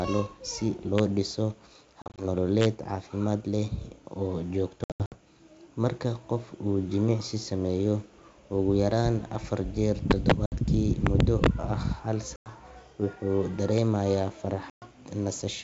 si loo dhiso hab nololeed caafimaad leh oo joogto ah. Marka qof uu jimicsi sameeyo ugu yaraan afar jeer todobaadkii muddo ah hal saac, wuxuu dareemayaa farxad, nasasho